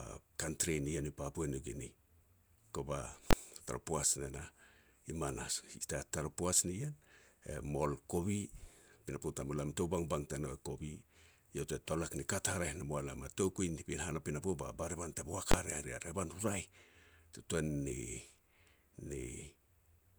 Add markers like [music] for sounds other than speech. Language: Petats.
[hesitation] kantri nien i Papua New Guinea, kova tara poaj ne nah, i manas. [hesitation] Tara poaj nien, e mol kovi, pinapo tamulam tou bangbang tanou e kovi, iau te tolak ni kat haraeh ne mua lam a toukui ni han a pinapo ba barevan te boak hare re a revan u raeh, te tuan ni-ni-ni